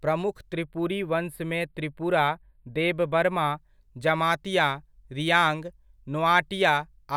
प्रमुख त्रिपुरी वंशमे त्रिपुरा, देबबर्मा, जमातिया, रियाँग, नोआटिया आ